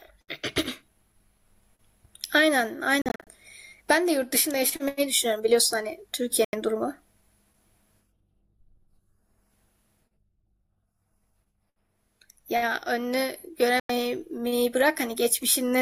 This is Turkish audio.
aynen aynen. Ben de yurt dışında yaşamayı düşünüyorum biliyorsun hani Türkiye'nin durumu. Ya önünü göremeyi bırak hani geçmişine